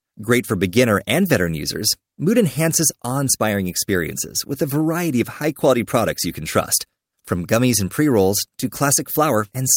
Great for beginner and veteran users, Mood enhances awe inspiring experiences with a variety of high quality products you can trust, from gummies and pre rolls to classic flower and